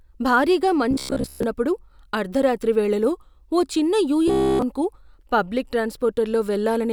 భారీగా మంచు కురుస్తున్నప్పుడు అర్ధరాత్రి వేళలో ఓ చిన్న యూఎస్ టౌన్కు పబ్లిక్ ట్రాన్స్పోర్ట్లో వెళ్ళాలనే